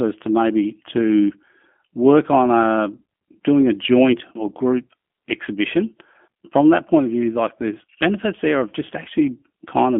to maybe to work on a doing a joint or group exhibition. From that point of view, like there's benefits there of just actually kind of